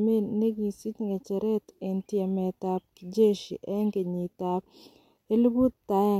Jammeh negi sich ng'echeret en tyemet ab Kijeshi en kenyiit ab